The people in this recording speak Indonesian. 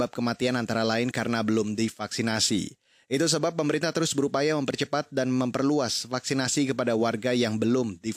kematian antara lain karena belum divaksinasi. Itu sebab pemerintah terus berupaya mempercepat dan memperluas vaksinasi kepada warga yang belum